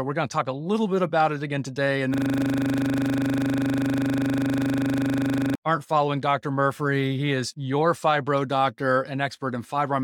We're going to talk a little bit about it again today, and aren't following Dr. Murphree, he is your fibro doctor, an expert in